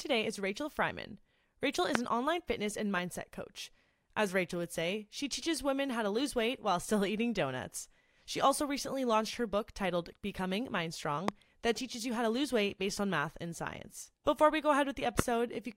today is Rachel Freiman. Rachel is an online fitness and mindset coach. As Rachel would say, she teaches women how to lose weight while still eating donuts. She also recently launched her book titled Becoming Mind Strong that teaches you how to lose weight based on math and science. Before we go ahead with the episode, if you